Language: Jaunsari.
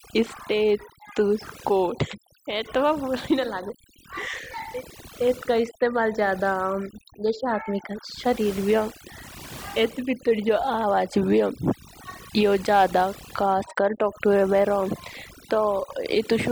इस्पेटस कोट एटका इस्तेमल जादा ऑन. जिस आदमी का शरीर भी हो, वह भी हो, जो अवाज भी हो। यो जदा खश कोर डॉक्टरुन बेर ऑनर। तो एटुक सन